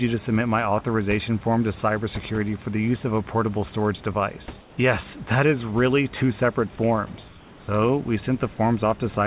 you to submit my authorization form to cybersecurity for the use of a portable storage device. Yes, that is really two separate forms. So we sent the forms off to